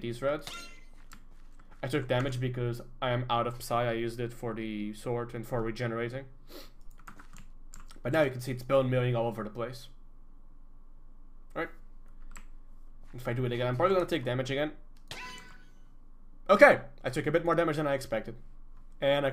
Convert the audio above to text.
is red. I took damage because I am out of Psy. I used it for the sword and for regenerating. But now you can see it's bone milling all over the place. Alright. If I do it again, I'm probably gonna take damage again. Okay, I took a bit more damage than I expected. And I